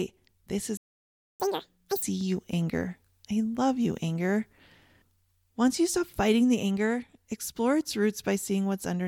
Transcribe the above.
This is anger. I see you, anger. I love you, anger. Once you stop fighting the anger, explore its roots by seeing what's